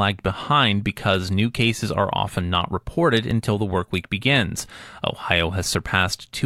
lag behind because new cases are often not reported until the workweek begins. Ohio has surpassed